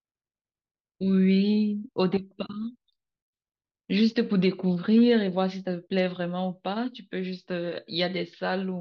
oui, au départ, juste pour découvrir et voir si ça te plaît vraiment ou pas, tu peux juste, euh, il y a des salles